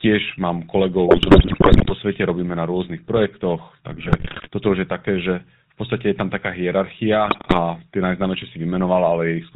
tiež mám kolegov z rôznych krajín po svete, robíme na rôznych projektoch, takže toto už je také, že v podstate je tam taká hierarchia a tie najznámejšie si vymenoval, ale je ich v